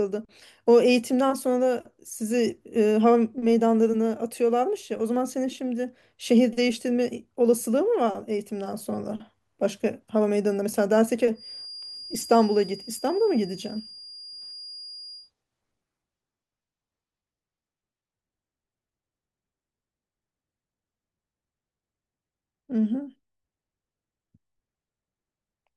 O eğitimden sonra sizi e, hava meydanlarına atıyorlarmış ya. O zaman senin şimdi şehir değiştirme olasılığı mı var eğitimden sonra? Başka hava meydanına mesela derse ki İstanbul'a git. İstanbul'a mı gideceksin? Hı hı.